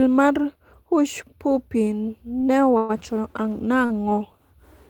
mar Hushpuppi ne owacho nang'o?